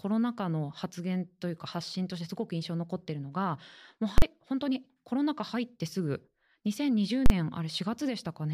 ロナ禍の発言というか発信としてすごく印象に残っているのが、もうはい、本当にコロナ禍入ってすぐ、2020年、あれ4月でしたか